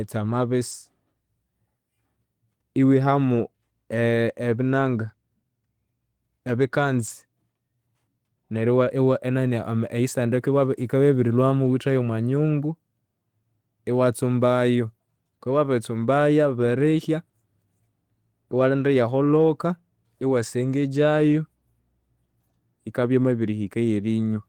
amabisi. Iwihamu ebinanga, ebikanzi. Neryo iwa- iwa enani eyisande yikibya yabirilhwamu iwithayu omwanyungu, iwatsumbayu. Ghukabya wabiritsumbayu yabirihya, iwalinda iyaholhoka, iwasengejayu, yikabya iyamabirihika eyerinywa.